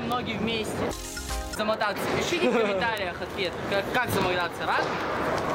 замотаться. Пишите в комментариях ответ, как, как замотаться, раком